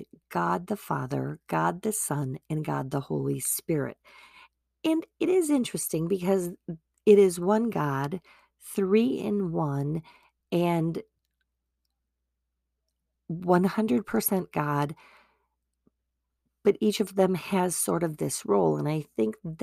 God the Father, God the Son, and God the Holy Spirit. And it is interesting because it is one God, three in one, and 100% God, but each of them has sort of this role. And I think